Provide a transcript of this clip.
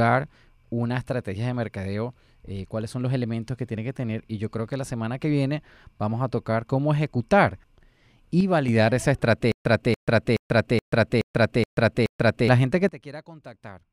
una estrategia de mercadeo, eh, cuáles son los elementos que tiene que tener y yo creo que la semana que viene vamos a tocar cómo ejecutar y validar esa estrategia. la gente que te quiera contactar